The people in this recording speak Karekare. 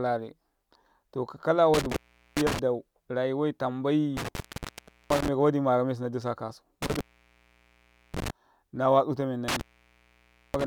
toka kala wa ibai kau. wa ɗ i mayaka, mesu na ɗ ubu akosu nawa tsutameni